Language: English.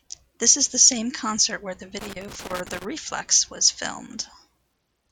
This is the same concert where the video for "The Reflex" was filmed.